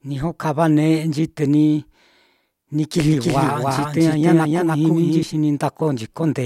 Ni jokava ne'enchi te ni-ni kijli wa'anchi te ña ñana na ku-ininchi xi ni ndokonchi